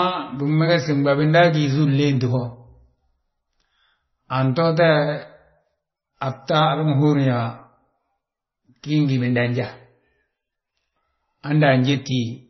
bin megesi nɓabi nda agí yíŧi unléenti wo. Antoote, a bta hala ma húrin yaa bgí ngi bindanja. Ande ajéti